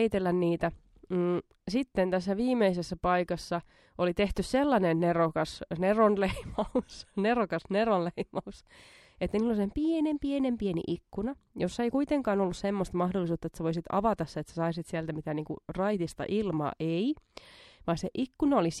peitellä niitä. Mm, sitten tässä viimeisessä paikassa oli tehty sellainen nerokas neronleimaus, nerokas neronleimaus, että niillä oli sen pienen, pienen, pieni ikkuna, jossa ei kuitenkaan ollut semmoista mahdollisuutta, että sä voisit avata se, että sä saisit sieltä mitä niinku raitista ilmaa, ei. Vaan se ikkuna oli